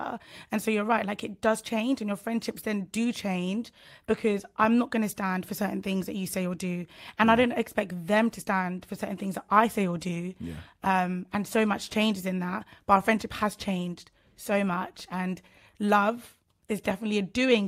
And so you're right, like it does change and your friendships then do change because I'm not going to stand for certain things that you say or do. And yeah. I don't expect them to stand for certain things that I say or do. Yeah. Um, and so much changes in that. But our friendship has changed so much. And love is definitely a doing